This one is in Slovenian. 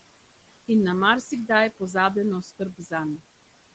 In na marsikdaj pozabljeno skrb zanj.